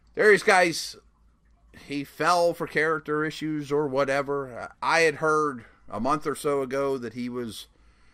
There he is, guys he fell for character issues or whatever. I had heard a month or so ago that he was